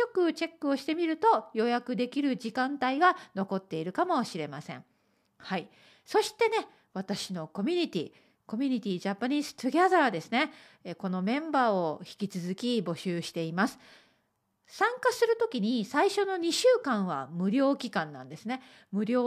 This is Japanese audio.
ょくチェックをしてみると、予約できる時間帯が残っているかもしれません。はい。そしてね、私のコミュニティ、コミュニティジャパニーズトゥギャザーですね。このメンバーを引き続き募集しています。参加するときに最初の2週間は無料期間なんですね。無料